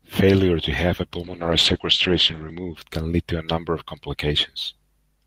Failure to have a pulmonary sequestration removed can lead to a number of complications.